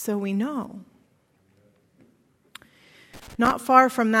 so we know. Not far from